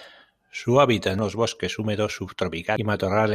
Su hábitat los bosques húmedos subtropicales y matorrales